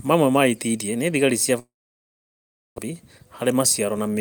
Mamwe ma itindiĩ nĩ thigari cia tũtambi harĩ maciaro na